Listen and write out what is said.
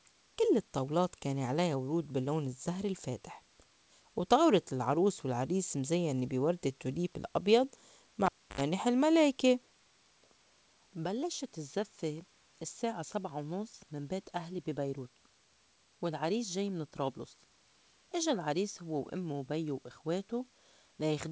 كل الطّاولات كان عليا ورود باللّون الزّهر الفاتح، وطاولة العروس والعريس مزيّنة بي وردة tulip الأبيض مع جوانج الملايكة. بلّشت الزفّة السّاعة سبعة ونُص من بيت أهلي بي بيروت والعريس جاي من طرابلُس، إجا العريس هوّ وإمّو و بيّو وإخواتو لا